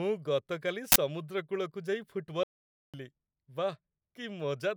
ମୁଁ ଗତକାଲି ସମୁଦ୍ରକୂଳକୁ ଯାଇ ଫୁଟବଲ ଖେଳିଥିଲି । ବାଃ କି ମଜା